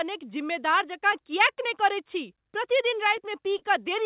कनेक जिम्मेदार जकाँ किएक नहि करैत छी? प्रतिदिन रातिमे पी कऽ देरीसँ